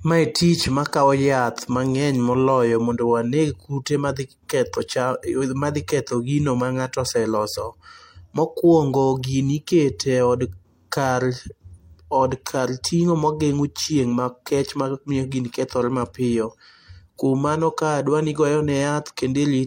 Mae tich makawo yath mang'eny moloyo mondo waneg kute madhi ketho cham madhi ketho gino mang'ato oseloso. Mokuongo, gini ikete od kar od kar ting'o mageng'o chieng' makech mamiyo gini kethore mapiyo. Kuom mano kaa dwaro ni igoyone yath kendo nirite.